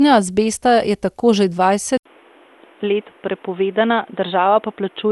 azbesta je tako že dvajset let prepovedana, država pa plačuje